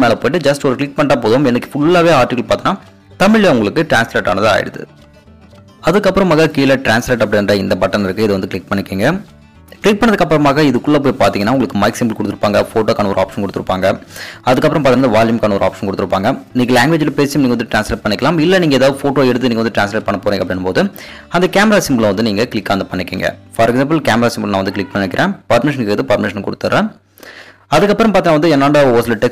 மேலே போயிட்டு ஜஸ்ட் ஒரு கிளிக் பண்ணால் போதும் எனக்கு ஃபுல்லாகவே ஆர்டிகல் பார்த்தீங்கன்னா தமிழில் உங்களுக்கு டிரான்ஸ்லேட் ஆனதாக ஆயிடுது அதுக்கப்புறமாக கீழே டிரான்ஸ்லேட் அப்படின்ற இந்த பட்டன் இருக்குது இது வந்து கிளிக் பண்ணிக்கோங்க கிளிக் அப்புறமாக இதுக்குள்ளே போய் பார்த்தீங்கன்னா உங்களுக்கு மைக் சிம்பிள் கொடுத்துருப்பாங்க ஃபோட்டோக்கான ஒரு ஆப்ஷன் கொடுத்துருப்பாங்க அதுக்கப்புறம் பார்த்தீங்கன்னா வால்யூம்க்கான ஒரு ஆப்ஷன் கொடுத்துருப்பாங்க நீங்கள் லாங்குவேஜில் பேசி நீங்கள் வந்து ட்ரான்ஸ்லேட் பண்ணிக்கலாம் இல்லை நீங்கள் ஏதாவது ஃபோட்டோ எடுத்து நீங்கள் வந்து ட்ரான்ஸ்லேட் பண்ண போகிறீங்க அப்படின்போது அந்த கேமரா சிம்பிளை வந்து நீங்கள் கிளிக் வந்து பண்ணிக்கோங்க ஃபார் எக்ஸாம்பிள் கேமரா சிம்பிள் நான் வந்து கிளிக் பண்ணிக்கிறேன் பர்மிஷன் கேட்குது பர்மிஷன் கொடுத்துட்றேன் அதுக்கப்புறம் பார்த்தா வந்து என்னோட ஒரு சில